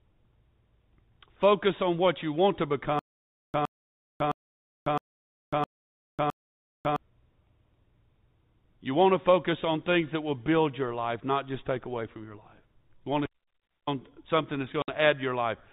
Focus on what you want to become You want to focus on things that will build your life, not just take away from your life. You want to on something that's going to add to your life.